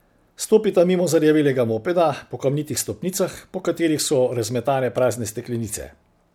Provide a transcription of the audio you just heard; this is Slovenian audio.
Stopita mimo zarjavelega mopeda, po kamnitih stopnicah, po katerih so razmetane prazne steklenice.